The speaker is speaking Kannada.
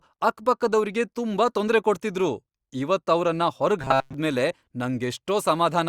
ಅಕ್ಪಕ್ಕದವ್ರಿಗೆ ತುಂಬಾ ತೊಂದ್ರೆ ಕೊಡ್ತಿದ್ರು, ಇವತ್ತ್ ಅವ್ರನ್ನ ಹೊರ್ಗ್ ಹಾಕಿದ್ಮೇಲೆ ನಂಗೆಷ್ಟೋ ಸಮಾಧಾನ